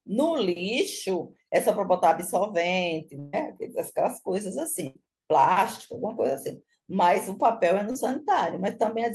No lixo, é só para botar absorvente, né? Aquelas coisas assim, plástico, alguma coisa assim. Mas o papel é no sanitário. Mas também a